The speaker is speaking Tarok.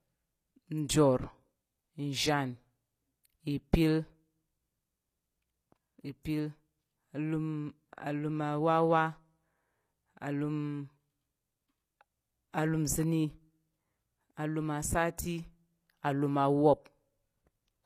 Njur, nzhan, ipil, ipil, alum alum awawa, alum alum nzini, alum asati, alum awop.